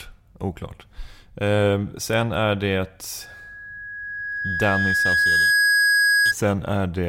oklart. Sen är det Danny Saucedo. Och sen är